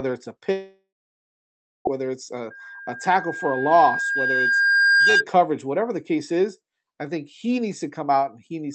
Whether it's a pick, whether it's a, a tackle for a loss, whether it's good coverage, whatever the case is, I think he needs to come out and he needs